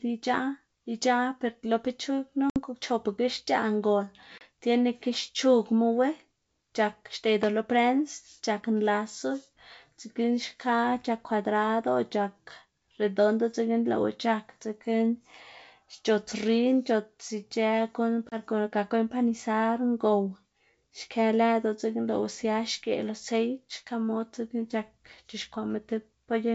ic̲h̲aꞌ, ic̲h̲aꞌ per lo pechug knu chopugo xc̲h̲aꞌ ngol tiene ke xchugmuwu c̲h̲ak xdedu lo prens c̲h̲ak nlasu, dzekna xka c̲h̲ak kwadrado o c̲h̲ak redondo dzekna lëꞌwu c̲h̲ak dzekna c̲h̲ots rin c̲h̲ots ic̲h̲ë guꞌn par gaku mpanizar ngow xkë lëdu dzekna lëꞌwu sia xgeꞌ, xka mod dzekna c̲h̲ak c̲h̲ixkwaꞌma tib poyo